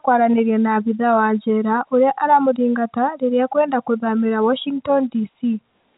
kwaranĩrio na abitha wa jera ũrĩa aramũthingata rĩrĩa ekwenda kũthamĩra Washington DC